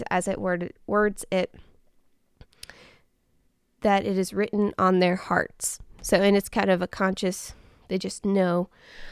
as it word, words it that it is written on their hearts. So, and it's kind of a conscious, they just know.